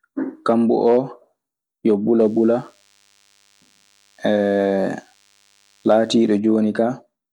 buuwirɗi eɓe mbiya, so wuuwaama